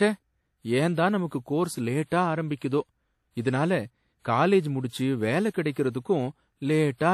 ச்சே, ஏன் தான் நமக்கு கோர்ஸ் லேட்டா ஆரம்பிக்குதோ! இதுனால காலேஜ் முடிச்சு வேலை கடைக்கிறதுக்கும் லேட்டா